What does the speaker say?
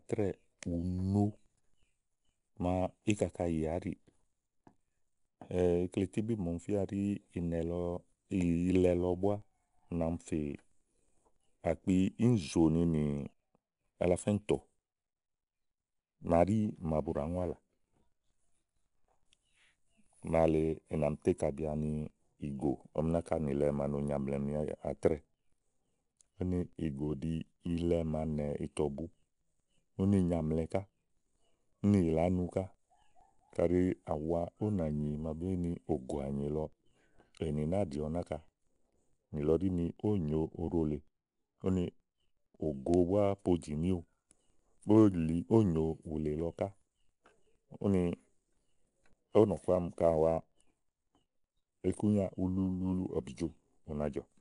trɛ́ɛ, ù no màa íkaka yìià áɖii ikle tíbí màa ɔmi fía ɖí ilɛ lɔ búá nà mi fè àkpli íìnzòòni nì alafá íintɔ màa ɖi màa bu ɖàá ŋualã, ì nà mi to íkabì ani ìgò ɔmi náka nìlɛ màa na nya àmlɛmi atrɛ́ɛ̀. úni ìgò ɖiì ilɛ màa nɛ ìtɔ bu, úni nyaàmlɛ ká, úni yìlè ánuká. Kàɖi à wa ówò nànyì màa bèé yi ni ògò ànyì lɔ̀ɔ, èni nàáa ɖí ɔwɛ náka nìlɔ ɖi ni ówò nyòo ɖo lèe úni ògo búá podìnìówò ówò nyòo ùlè lɔ ká úni ówò nɔ̀ku ámi ka à waa, ikúnya ulu uluulu búá, ɔ̀bìjo una jɔ